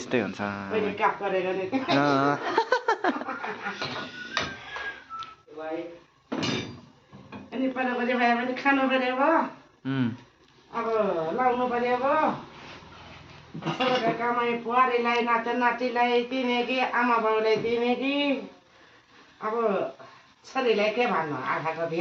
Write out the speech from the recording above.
हुन्छ अब लाउनु पर्यो कमाइ बुहारीलाई नाता नातिलाई दिने कि आमा बाउलाई दिने कि अब छोरीलाई के भन्नु आँखाको भिड